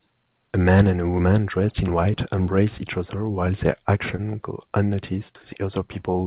A man and woman dressed in white embrace each other while their actions go unnoticed to the other people